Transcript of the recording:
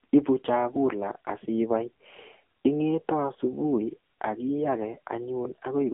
chakula asiipai. Ing'ete asubuhi ak ipiyage akoi